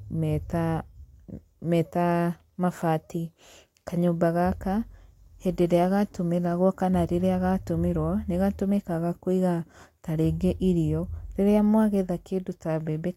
meta meta mabati, kanyũmba gaka, hĩndĩ ĩrĩa gatũmĩragwo kana rĩrĩa gatũmĩrwo nĩ gatũmĩkaga kũiga ta rĩngĩ irio, rĩrĩa mwagetha kĩndũ ta mbembe